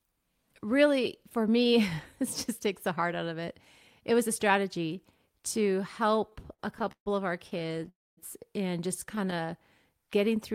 really, for me, this just takes the heart out of it. It was a strategy to help a couple of our kids and just kind of getting through